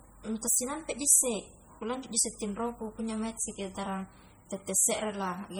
nu tasinampeji isse, kulanjutji isse tinroku kunju mange sekitaran tete serrelah